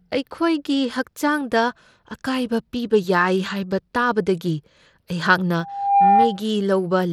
ꯑꯩꯈꯣꯏꯒꯤ ꯍꯛꯆꯥꯡꯗ ꯑꯀꯥꯏꯕ ꯄꯤꯕ ꯌꯥꯏ ꯍꯥꯏꯕ ꯇꯥꯕꯗꯒꯤ ꯑꯩꯍꯥꯛꯅ ꯃꯦꯒꯤ ꯂꯧꯕ